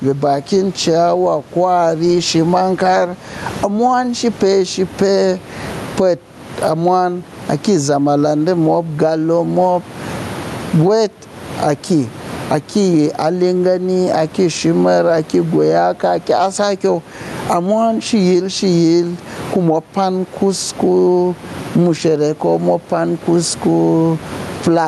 bakin chawa, kwari, shimangar a mwan shipe shipe, pwet a mwan a ki zamala ɗe mop galo mop wet a ki a ki aligani, a ki shimer, a ki guyaka a ki asakwai, a mwan shi yil shi yil ku mop pan kus ku mushere ko pan kus ku